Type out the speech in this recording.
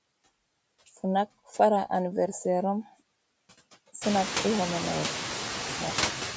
Funak fara anniversaire room séén nak ihoménoor fo.